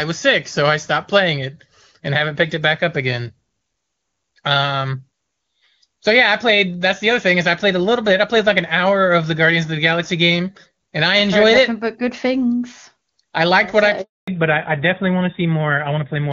was sick, so I stopped playing it and haven't picked it back up again. Um so yeah, I played that's the other thing is I played a little bit. I played like an hour of the Guardians of the Galaxy game and I enjoyed it. But good things. I liked what I played, but I, I definitely want to see more. I want to play more